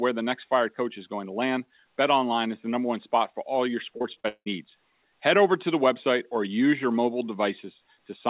where the next fired coach is going to land. Bet online is the number one spot for all your sports betting needs. Head over to the website or use your mobile devices to sign